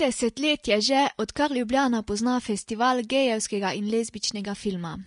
Trideset let je že, odkar Ljubljana pozna Festival gejevskega in lezbičnega filma.